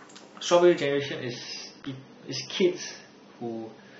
strawberry generations is people is be kids who